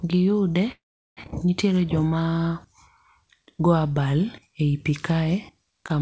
giyude, nitiere joma go abal e i pi kae